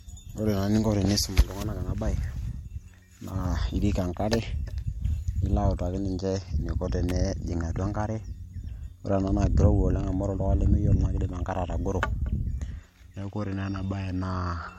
ore naa eninko tenisum iltung'anak ena baye naa irik enkare nilo autaki ninche eniko tenejing atua enkare ore ena naa kirowua oleng amu ore oltung'ani lemeyiolo naa kidim enkare atagoro neeku ore naa ena baye naa